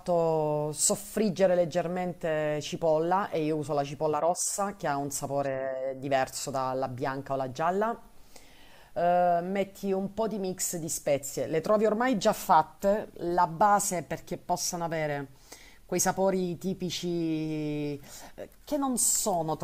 fatto soffriggere leggermente cipolla, e io uso la cipolla rossa che ha un sapore diverso dalla bianca o la gialla eh, metti un po' di mix di spezie, le trovi ormai già fatte, la base perché possano avere quei sapori tipici eh, che non sono